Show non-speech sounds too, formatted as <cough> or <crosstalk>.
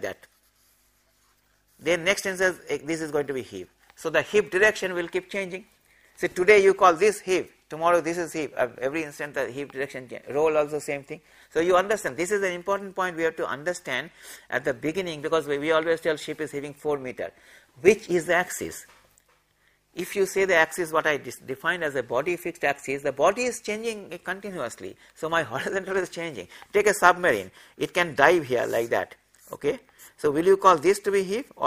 that. Then next instance eh, this is going to be heave. So, the heave direction will keep changing. So, today you call this heave, tomorrow this is heave, every instant the heave direction Roll also same thing. So, you understand this is an important point we have to understand at the beginning because we, we always tell ship is heaving 4 meter. Which is the axis? if you say the axis what I defined as a body fixed axis, the body is changing continuously. So, my <laughs> horizontal is changing. Take a submarine, it can dive here like that. Okay. So, will you call this to be heave or